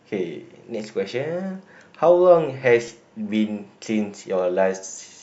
okay next question how long has been since your last